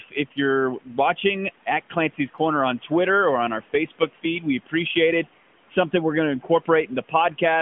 If you're watching at Clancy's Corner on Twitter or on our Facebook feed, we appreciate it. Something we're going to incorporate in the podcast.